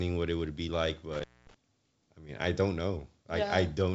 what it would be like, but I mean, I don't know. yeah. I don't